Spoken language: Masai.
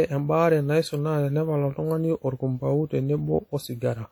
ebaare naisul naa tenepal oltungani orkumpau tenebo osigara